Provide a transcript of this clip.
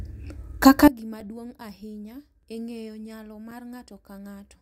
Kaka gima duong’ ahinya e ng’eyo nyalo mar ng’ato ka ng’ato